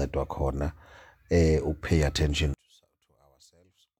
khona. eh ukupay attention to, to ourselves